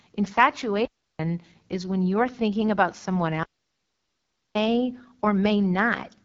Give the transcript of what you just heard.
Infatuation is when you're thinking about someone may or may not